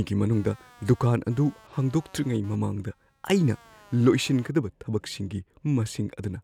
ꯃꯅꯨꯡꯗ ꯗꯨꯀꯥꯟ ꯑꯗꯨ ꯍꯥꯡꯗꯣꯛꯇ꯭ꯔꯤꯉꯩ ꯃꯃꯥꯡꯗ ꯑꯩꯅ ꯂꯣꯏꯁꯤꯟꯒꯗꯕ ꯊꯕꯛꯁꯤꯡꯒꯤ ꯃꯁꯤꯡ ꯑꯗꯨꯅ